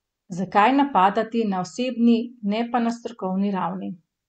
Zakaj napadati na osebni, ne pa na strokovni ravni?